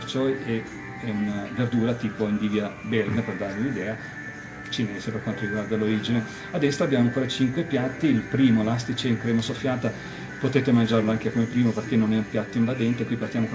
choi è, è una verdura tipo indivia belga, per darvi un'idea, cinese per quanto riguarda l'origine. A destra abbiamo ancora 5 piatti, il primo l'astice in crema soffiata potete mangiarlo anche come primo perché non è un piatto invadente, qui partiamo con